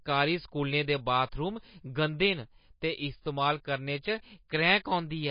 सरकारी स्कूलें दे बाथरूम गंदे न ते इस्तेमाल करने च क्रैंह्‌क औंदी